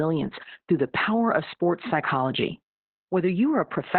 resilience through the power of sports psychology. Whether you are a professional